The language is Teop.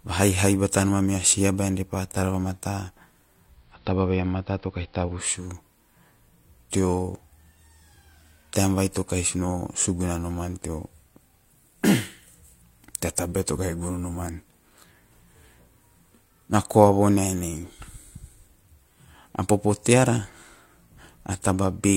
haihai batanom a meha si aba ean me re pa tara vamata a taba vai a mata to kahi, tavus u teo taem vai to kahi suguna noman teo tea tabae to kahi gono noman. Na kao no naenei a popo tea ra a taba